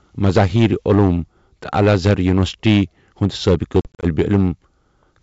مزاہیر علوم تہٕ Al Azhar university ہنٛد سٲبقہٕ طٲلبہٕ عٔلِم